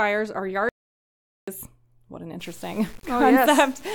buyers are yard junkies, what an interesting oh, concept.